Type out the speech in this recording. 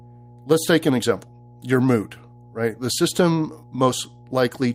let's take an example your mood, right? The system most likely